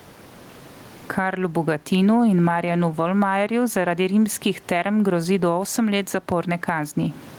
Hildi Tovšak, Karlu Bogatinu in Marjanu Volmajerju zaradi Rimskih term grozi do osem let zaporne kazni.